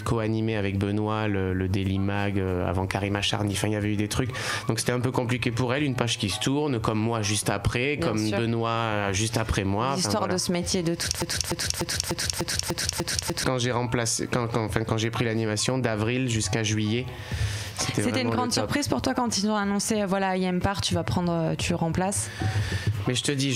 co-animer avec Benoît le, le, Mag euh, avant Karim Acharni. Enfin, il y avait eu des trucs. Donc c'était un peu compliqué pour elle, une page qui se tourne, comme moi juste après, comme Benoît euh, juste après moi. histoire de ce métier de toute quand j'ai remplacé, enfin, quand j'ai pris l'animation d'avril jusqu'à juillet. C'était une grande surprise pour toi quand ils ont annoncé voilà IM part, tu vas prendre, euh, tu remplaces. Mais je te dis,